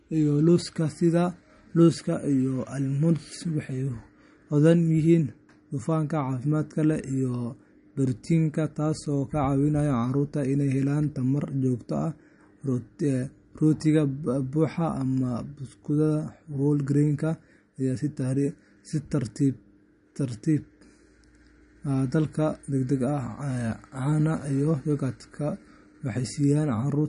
iyo lowska sida lawska iyo almonds waxay hodan ku yihiin dufanka caafimaadka leh iyo borotiinka, taasoo ka caawisa carruurta inay helaan tamar joogto ah. Rootiga buuxa ama buskudka whole grain-ka ayaa si tartiib tartiib ah u sii daaya tamarta, taasoo ka hortagta daalka degdega ah. Caanaha iyo yogurt-ka waxay siiyaan carruurta